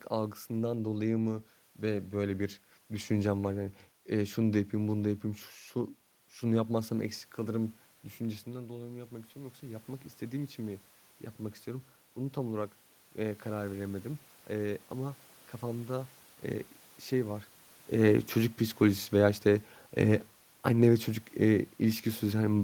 algısından dolayı mı ve böyle bir düşüncem var. Yani e, şunu da yapayım, bunu da yapayım, şu, şu şunu yapmazsam eksik kalırım düşüncesinden dolayı mı yapmak istiyorum yoksa yapmak istediğim için mi yapmak istiyorum? Bunu tam olarak e, karar veremedim. E, ama kafamda e, şey var. E, çocuk psikolojisi veya işte e, anne ve çocuk e, ilişkisi yani